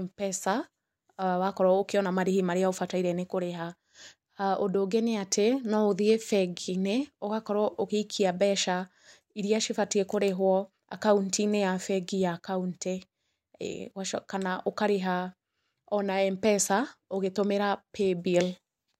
M-pesa, aah wakorwo ũkĩona marĩhi marĩa ũbataire nĩ kũrĩha, ũndũ ũngĩ nĩatĩ, no ũthĩe lbengi-inĩ, ũgakorwo ũgĩikia mbeca iria cibatiĩ kũrĩhwo, akaunti-inĩ ya bengi ya kauntĩ, ĩĩ ũgaco kana ũkarĩha o na M-pesa, ũgĩtũmĩra Paybill.